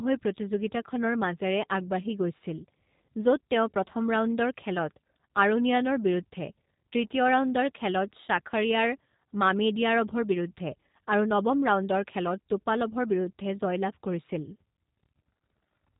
হৈ প্ৰতিযোগিতাখনৰ মাজেৰে আগবাঢ়ি গৈছিল, য'ত তেওঁ প্ৰথম ৰাউণ্ডৰ খেলত আৰোনিয়ানৰ বিৰুদ্ধে, তৃতীয় ৰাউণ্ডৰ খেলত শ্বাখৰিয়াৰ মামেডিয়াৰভৰ বিৰুদ্ধে আৰু নৱম ৰাউণ্ডৰ খেলত টোপালভৰ বিৰুদ্ধে জয়লাভ কৰিছিল।